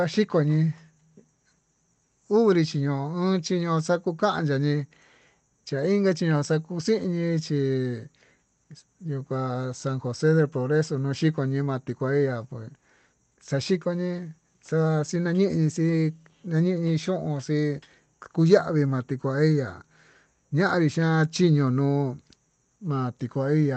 xhikoñi uvi chiño'o, o'on xakuu unkanya ñii chainka xiño'o xakuxiñi chí yuu kuá san josé del progreso no'o xhiko ñii kue matikuaña pue xaxhikoñi xa'a, xinañinxii ñanii iin xon xhín kuyavi matekua eya'á ñanrixhan chiño nuu na'a tikua eya'a